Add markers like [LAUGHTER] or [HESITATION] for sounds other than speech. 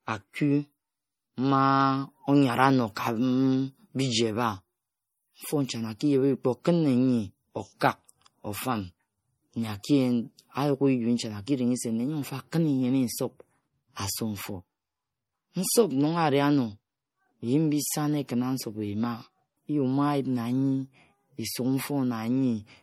aku mma-onyara-no ka bong biji ebha [HESITATION] Mfo nchane aki-yeba eyu, kpe okiw-nyi okak, ofaun, nne akiyen, ayuk eyu nchane aki-ringhi se nne nyo-nfa akinne nyan nsop asu mfo. Nsop, nong ari ano, eyim bisa na ekinna nsop eyima- ayıp na nyi, esuk mfo na nyi,